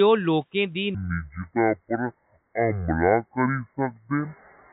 ओह् लोकें दी निजता पर हमला करी सकदे न